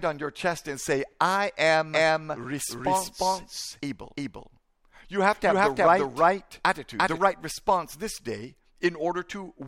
on your chest and say, I am responsible. You have to have the right attitude, the right response this day in order to